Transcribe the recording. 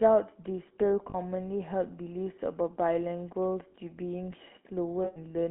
dispel commonly held beliefs about bilinguals to being slower in